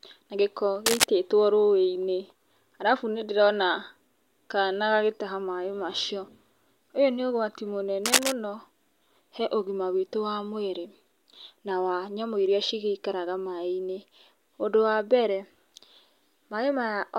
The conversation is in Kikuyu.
gĩko gĩitĩtwo rũĩ-ini, arabu nĩndĩrona kana gagĩtaha maaĩ macio, ũyũ nĩ ũgwati mũnene mũno he ũgima witũ wa mũĩrĩ na wa nyamũ irĩa cigĩikaraga maaĩ-inĩ. Ũndũ wa mbere maaĩ maya